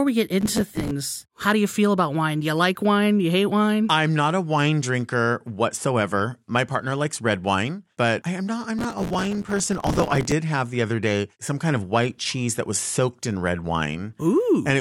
we get into things, how do you feel about wine? Do you like wine? Do you hate wine? I'm not a wine drinker whatsoever. My partner likes red wine, but I am not I'm not a wine person, although I did have the other day some kind of white cheese that was soaked in red wine. Ooh. And